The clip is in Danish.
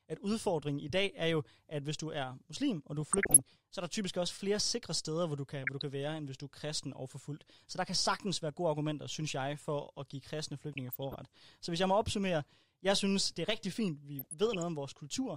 at udfordringen i dag er jo, at hvis du er muslim og du er flygtning, så er der typisk også flere sikre steder, hvor du kan, hvor du kan være, end hvis du er kristen og forfulgt. Så der kan sagtens være gode argumenter, synes jeg, for at give kristne flygtninge forret. Så hvis jeg må opsummere, jeg synes, det er rigtig fint, vi ved noget om vores kultur,